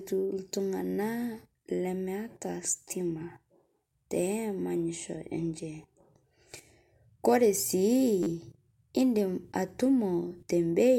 ltung'ana lemeata stima te emanyisho enshe kore sii indim atumo te embei